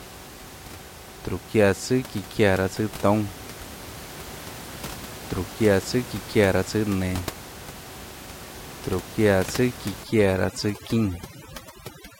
tróhå çiáã tsùâ çíã çiáã raâ tsùâ toúnâ, tróhå çiáã tsùâ çíã çiáã raâ tsùâ nenå, tróhå çiáã tsùâ çíã çiáã raâ tsùâ çínã,